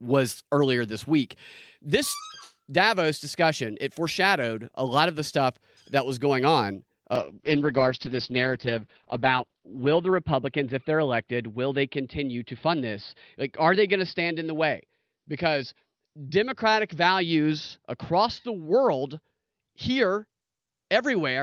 was earlier this week. This Davos discussion, it foreshadowed a lot of the stuff that was going on uh, in regards to this narrative about will the Republicans, if they're elected, will they continue to fund this? Like, are they going to stand in the way? Because democratic values across the world, here, everywhere,